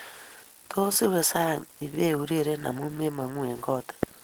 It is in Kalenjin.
Tos iwe sang ibiureren amu memangu eng koot